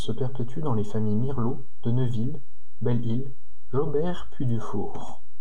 se perpétue dans les familles Mirleau de Neuville, Belle-Isle, Joybert puis Duffour.